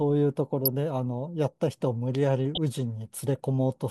そういうところで、あの、やった人を無理やり宇治に連れ込もうとす